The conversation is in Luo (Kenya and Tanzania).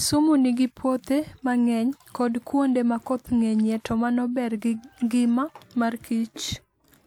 Kisumu nigi puothe mang'eny, kod kuonde ma koth ngenyie to manober gi ngima mar kich.